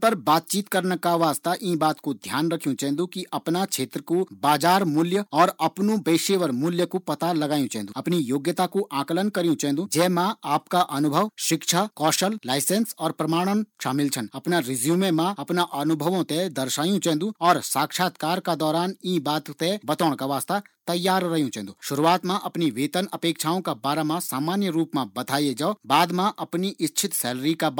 पर बातचीत करन का वास्ता यीं बात कू ध्यान रखियु चैन्दु कि अपणा क्षेत्र कू बाजार मूल्य, अपणा पेशेवर मूल्य कू पता लगायूँ चैन्दू। अपणी योग्यता कू आकलन करियूँ चैन्दू। जै मा आपका अनुभव शिक्षा, कौशल, लाइसेंस और प्रमाणन शामिल छन। अपणा रिज्यूमे मा अपणा अनुभवों थें दर्शायूँ चैन्दू। और साक्षात्कार मा यूँ बातों थें बतोण का वास्ता तैयार रयूँ चैन्दू। शुरुआत मा अपणी वेतन संबंधी अपेक्षाओं का बाराम सामान्य रूप मा बताये जौ। बाद मा अपणी इच्छित सैलरी का